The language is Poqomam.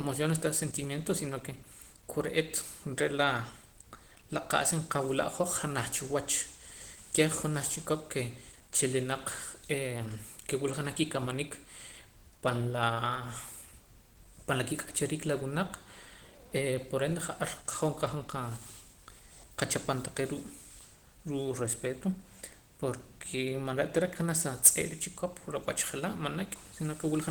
emociones tah sentimientos sino que kore'eet re'la la qa'sa nqawula' hoj janaj cha wach keh junaj chikop ke chilinaq kee wila junaj kikamaniik pan laa pan la kik'achariik la wunaq por ende ja'ar hoj qajaam qa qachap taqee' ruu' ruu' respeto porque man re'ta ka janaj sa tz'eera chikop ro' wach je'laa' manek' sino ke wula